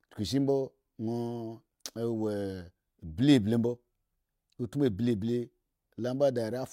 chukushin mbo won wo blibli mbo utmublibli da are mbo